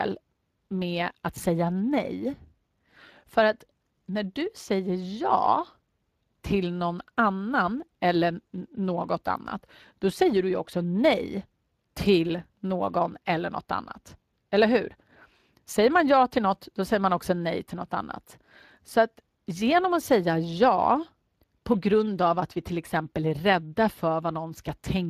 med att säga nej. För att när du säger ja till någon annan eller något annat, då säger du ju också nej till någon eller något annat. Eller hur? Säger man ja till något, då säger man också nej till något annat. Så att genom att säga ja på grund av att vi till exempel är rädda för vad någon ska tänka